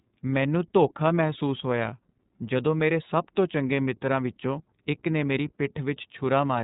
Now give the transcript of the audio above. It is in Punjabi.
ਮੈਨੂੰ ਧੋਖਾ ਮਹਿਸੂਸ ਹੋਇਆ ਜਦੋਂ ਮੇਰੇ ਸਭ ਤੋਂ ਚੰਗੇ ਮਿੱਤਰਾਂ ਵਿੱਚੋਂ ਇੱਕ ਨੇ ਮੇਰੀ ਪਿੱਠ ਵਿੱਚ ਛੁਰਾ